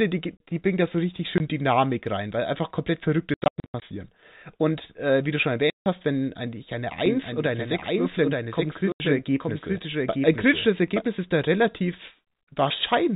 die, die bringt da so richtig schön Dynamik rein, weil einfach komplett verrückte Sachen passieren. Und äh, wie du schon erwähnt hast, wenn ich eine 1 oder eine 6 würfle, dann kommen kritische Ergebnisse. Ein kritisches Ergebnis ist da relativ wahrscheinlich.